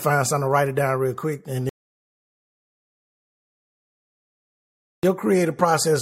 find something to write it down real quick, and Your creative process